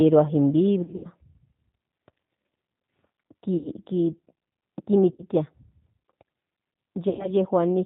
kilerua in biblia ki ki kimititia yejuan